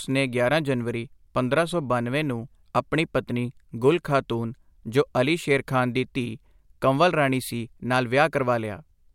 ਨੇ ਗਿਆਰਾਂ ਜਨਵਰੀ ਪੰਦਰਾਂ ਸੌ ਬਾਨਵੇਂ ਨੂੰ ਆਪਣੀ ਪਤਨੀ ਗੁਲ ਖਾਤੂਨ, ਜੋ ਅਲੀ ਸ਼ੇਰ ਖਾਨ ਦੀ ਧੀ ਕੰਵਲ ਰਾਣੀ ਸੀ, ਨਾਲ ਵਿਆਹ ਕਰਵਾ ਲਿਆ।